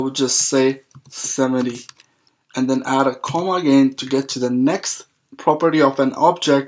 would just say 70 and then add a comma again to get to the next property of an object